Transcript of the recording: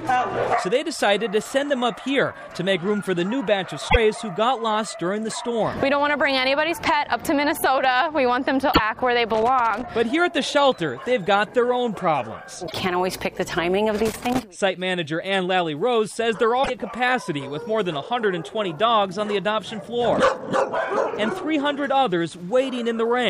pounds. So they decided to send them up here to make room for the new batch of strays who got lost during the storm. We don't want to bring anybody's pet up to Minnesota. We want them to back where they belong. But here at the shelter, they've got their own problems. can't always pick the time timing of these things. Site manager Ann Lally Rose says they're at capacity with more than 120 dogs on the adoption floor and 300 others waiting in the